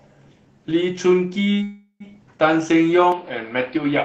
Lee Choon Kee Tan Seng Yong and Matthew Yap